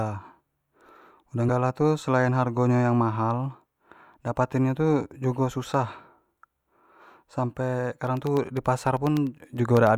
galah, udang galah tu selain hargo nyo yang mahal dapatin nyo jugo tu susah, sampe orang tu di pasar pun jugo dak